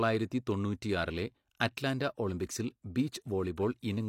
തൊള്ളായിരത്തി തൊണ്ണൂറ്റിയാറിലെ അറ്റ്ലാന്റ ഒളിമ്പിക്സിൽ ബീച്ച് വോളിബോൾ